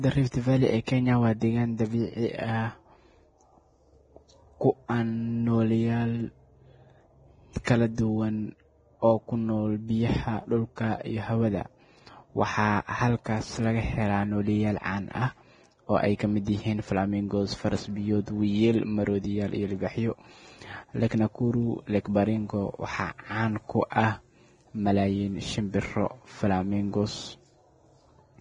Rift Valley ee Kenya waa deegaan dabiici ah oo hodan ku ah nooleyaal kala duwan oo ku nool biyaha, dhulka, iyo hawada. Waxaa halkaas laga helaa nooleyaal caan ah oo ay ka mid yihiin flamingos, faras-biyood, wiyil, maroodiyo, iyo libaaxyo. Lake Nakuru iyo Lake Bogoria waxaa caan ku ah malaayiin shimbiro flamingos